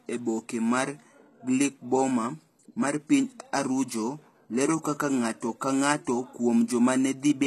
oboke mar Gkillboma mar piny Arujo, lero kaka ng'ato ka ng'ato kuom joma ne dhi